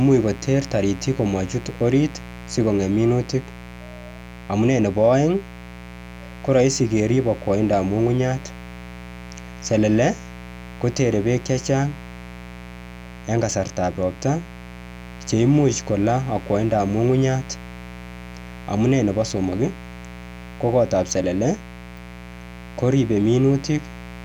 neimuch koter taritik komachut orit siko ngem minutik, amunee nebo aeng ko rahisi kerip akwaindab ngungunyat ,selele kotere beek chechang en kasartab ropta cheimuch kolaa akwaindab ngungunyat, amunee nebo somok ko gotab selele koripe minutik